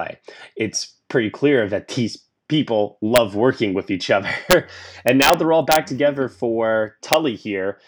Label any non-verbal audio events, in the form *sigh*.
It's pretty clear that these people love working with each other. *laughs* and now they're all back together for Tully here.